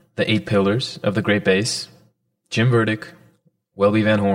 the eight pillars of the Great Base Jim Verdieck, Welby Van